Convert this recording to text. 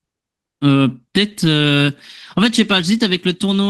Euh, peut-être. euh, En fait, je sais pas, j'hésite avec le tournoi